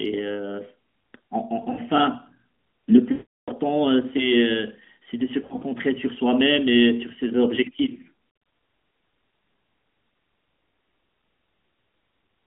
et euh, en- en- enfin le plus important euh, c'est euh, c'est de se concentrer sur soi-même et sur ses objectifs.